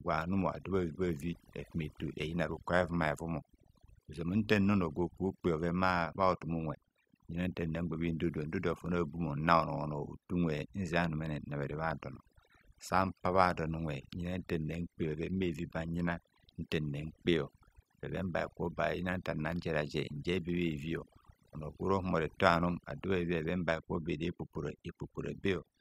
gwa anum ada bhavibha vi efume to eyina rukur a'hevum a'hevumo ozoma nta nna onor gwo ko kpe bhoven bha hotam unwe, nyina nta nna gba bhin dodoa ndodoa fon abum nna onor ho nor ote unwe nzia anumene nnabhere bhadono, san pa bha don unwe ndana nkpe bheven bhevi banyina nta nna nkpe bheven ba bhe kubho ban yina nta nna njer aje nje be bhevi bhevio, onor gwora ohumo refor anum ado bhavi bheven sa bhekubho bere kpokpora, ekpokpora be